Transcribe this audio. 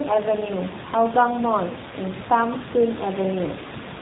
Avenue Hougang Mall and Tham Soong Avenue